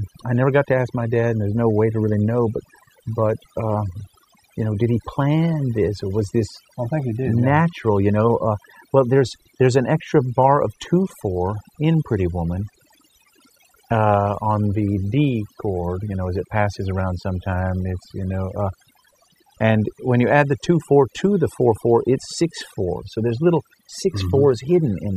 i never got to ask my dad, and there's no way to really know. But but um, you know, did he plan this or was this I think he did, natural, yeah. you know? Uh, well, there's there's an extra bar of 2-4 in Pretty Woman uh, on the D chord, you know, as it passes around sometime, it's, you know, uh, and when you add the 2-4 to the 4-4, it's 6-4. So there's little 6 mm-hmm. hidden in